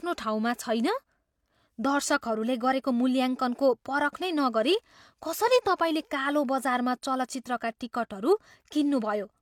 ठाउँमा छैन? दर्शकहरूले गरेको मूल्याङ्कनको परख नै नगरी कसरी तपाईँले कालो बजारमा चलचित्रका टिकटहरू किन्नुभयो,